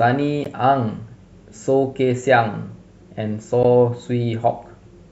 Sunny Ang Soh Kay Siang and Saw Swee Hock